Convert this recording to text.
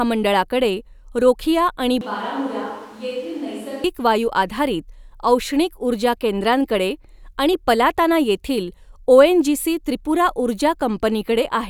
महामंडळाकडे, रोखिया आणि बारामुरा येथील नैसर्गिक वायू आधारित औष्णिक ऊर्जा केंद्रांकडे, आणि पलाताना येथील ओेएनजीसी त्रिपुरा ऊर्जा कंपनीकडे